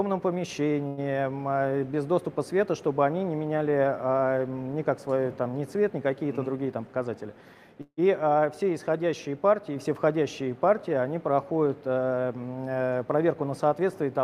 темном помещении, а, без доступа света, чтобы они не меняли а, никак свой там, ни цвет, ни какие-то mm-hmm. другие там, показатели. И э, все исходящие партии, все входящие партии, они проходят э, э проверку на соответствие